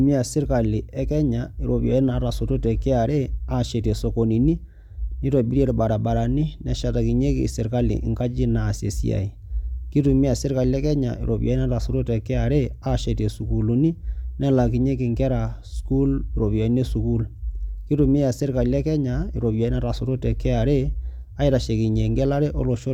Itumia sirkali e Kenya iropiyiani natoshoto te KRA ashetie isokonini, nitobirie irbarabarani, neshetakinyeki serkali inkajijik naasie esiai. Kitumia serkali e Kenya iropiyiani natasotutuo te KRA ashetie sukuulini, nelakinyeki nkera sukuul iropiyiani esukuul. Kitumia sirkali e Kenya iropiyiani natasotutuo te KRA aitashekinye egelare olosho